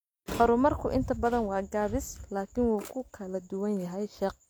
Horumarku inta badan waa gaabis, laakiin wuu ku kala duwan yahay